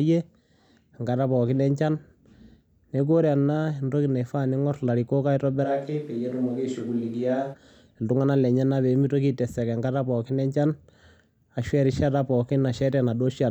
nekata pookin enchan. Niaku wore ena naa entoki naifaa niingorr ilarikok aitobiraki peyie etumoki aishungulikia iltunganak lenyenak pee mitoki aiteseka enkata pookin enchan ashu arishata pookin nashaita enaduo shan